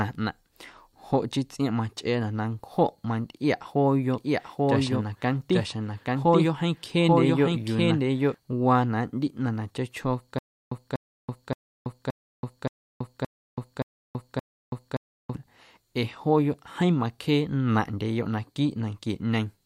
ꞌnaⁿꞌ joꞌ chii tsꞌiaaⁿꞌ machꞌeenaꞌ na nncjoꞌ nntꞌiaꞌ jooyoꞌ chaꞌxjeⁿ na canti jooyoꞌ jeeⁿ cjeendyeyoꞌ yuu na waa na nꞌndiꞌ ꞌnaⁿ na chjoo chjoo ee jooyoꞌ jeeⁿ macjee nnaⁿꞌndyeyoꞌ naquiiꞌ nanquieꞌñeeⁿ.